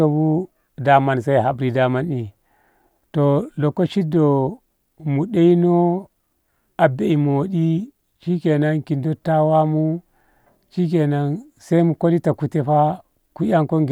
bu dama sai habri toh lokoci jo mu ɗeino a bei moɗi shikenan ki dottawanmu shikenan sai mu kolan ko ta kute fa ku yan